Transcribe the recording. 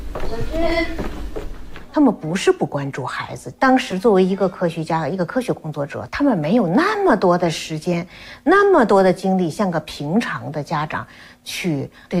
小军，他们不是不关注孩子。当时作为一个科学家，一个科学工作者，他们没有那么多的时间，那么多的精力，像个平常的家长去对